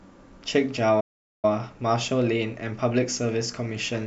Chek Jawa Marshall Lane and Public Service Commission